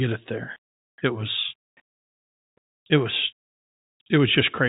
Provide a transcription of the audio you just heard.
get it there. It was, it was, it was just